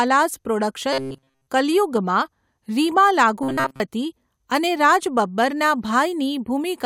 પ્રોડક્શનની 'કલયુગ'માં રીમા લાગુના પતિ અને રાજ બબ્બરના ભાઈની ભૂમિકા